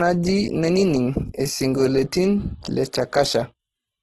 naaji nainining' isingolioitin le shakasha